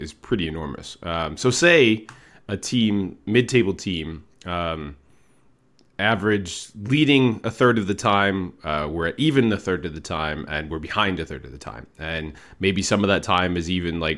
is pretty enormous. Um, so say a team mid table team um, average, leading a third of the time. Uh, we're at even a third of the time, and we're behind a third of the time. And maybe some of that time is even like